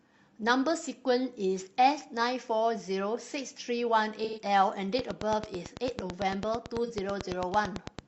number sequence is S nine four zero six three one eight L and date of birth is eight November two zero zero one